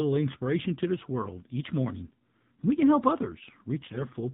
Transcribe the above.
little inspiration to this world each morning, and we can help others reach their full